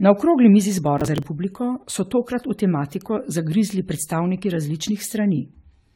Na okrogli mizi Zbora za republiko so tokrat v tematiko zagrizli predstavniki različnih strani.